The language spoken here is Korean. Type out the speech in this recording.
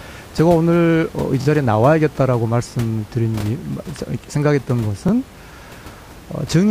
제가 오늘 어, 이 자리에 나와야겠다라고 말씀드린 이, 생각했던 것은 어,